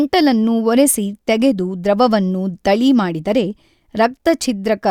ಗಂಟಲನ್ನು ಒರೆಸಿ ತೆಗೆದು ದ್ರವವನ್ನು ತಳಿ ಮಾಡಿದರೆ ರಕ್ತಛಿದ್ರಕ